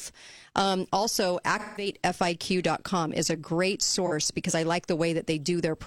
Um, also, activatefiq.com is a great source because I like the way that they do their